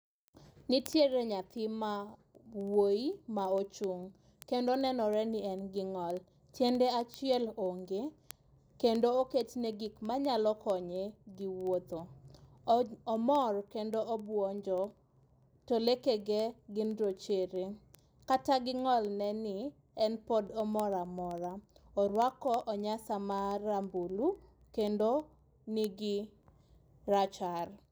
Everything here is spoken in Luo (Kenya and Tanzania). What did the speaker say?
Nitiere nyathi ma wuoyi maochung' kendo onenore ni en gi ng'ol. Tiende achiel onge. Kendo oketne gik manyalo konye gi wuotho. Omor kendo obuonjo. To leke ge gin rochere, kata gi ng'olne ni, en pod omor amora. Orwako onyasa marambulu kendo nigi rachar.